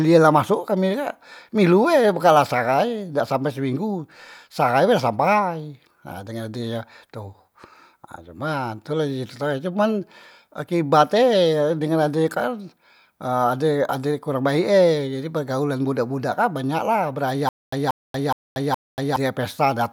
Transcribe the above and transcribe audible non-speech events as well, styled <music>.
ye la masuk, kami kak milu be bekalasa ae dak sampe seminggu, seahai be la sampai, nah dengan ade e tu, nah cuman tu la ye je <unintelligible> nah cuman akibat e dengan ade kan, ade, ade kurang baek e jadi pergaulan budak- budak kak banyak la barayao ade pesta